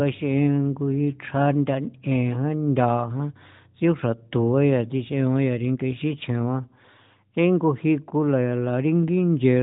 ngaxiin ch'engu chja nda n'en jan nthajan thi xra tugua yaa ixen ba yaa ring'ee xichjan jingu ji konla laringi nche